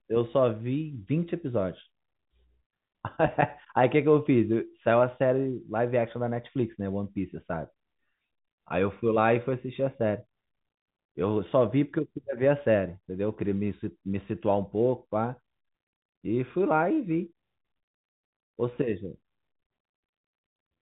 eu só vi 20 episódios. Aí o que que eu fiz? Eu- saiu a série live action da Netflix, né? One Piece, sabe? Aí eu fui lá e fui assistir a série. Eu só vi porque eu queria ver a série, entendeu? Eu queria me, si- me situar um pouco, pá. E fui lá e vi. Ou seja,